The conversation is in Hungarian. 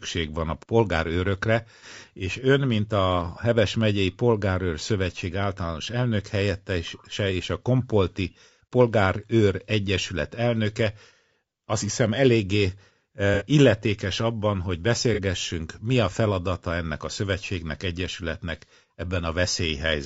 szükség van a polgárőrökre, és ön, mint a Heves megyei Polgárőr Szövetség általános elnök helyettese és a Kompolti Polgárőr Egyesület elnöke, azt hiszem eléggé e, illetékes abban, hogy beszélgessünk, mi a feladata ennek a szövetségnek, egyesületnek ebben a veszélyhelyzetben.